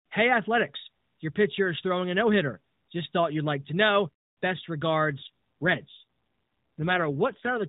"Hey Athletics, your pitcher is throwing a no-hitter. Just thought you'd like to know. Best regards, Reds." no matter what side of the